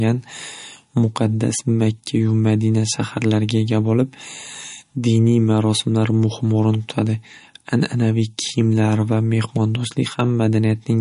muqaddas Makka Madina shaharlariga ega bo'lib diniy marosimlar muhim o'rin tutadi an'anaviy kiyimlar va mehmondo'stlik ham madaniyatning